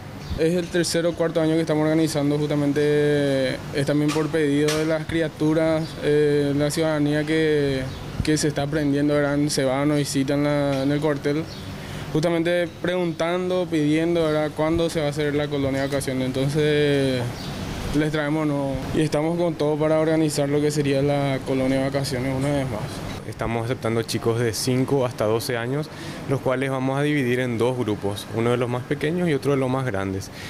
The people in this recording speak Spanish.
Es el tercer o cuarto año que estamos organizando, justamente es también por pedido de las criaturas, eh, la ciudadanía que que se está aprendiendo se van o visitan en, el cuartel, justamente preguntando, pidiendo cuándo se va a hacer la colonia de vacaciones. Entonces les traemos no, y estamos con todo para organizar lo que sería la colonia de vacaciones una vez más. Estamos aceptando chicos de 5 hasta 12 años, los cuales vamos a dividir en dos grupos, uno de los más pequeños y otro de los más grandes.